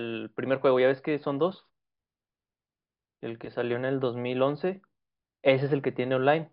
el primer juego, ya ves que son dos, el que salió en el 2011, ese es el que tiene online,